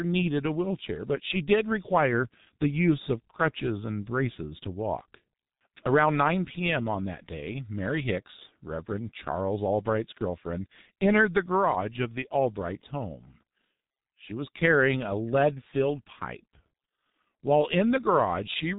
needed a wheelchair, but she did require the use of crutches and braces to walk. Around 9 p.m. on that day, Mary Hicks, Reverend Charles Albright's girlfriend, entered the garage of the Albright's home. She was carrying a lead filled pipe. While in the garage, she